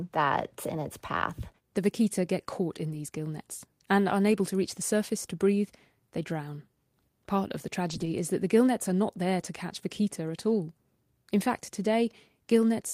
that's in its path. The vaquita get caught in these gill nets and, unable to reach the surface to breathe, they drown. Part of the tragedy is that the gill nets are not there to catch vaquita at all. In fact, today, gill nets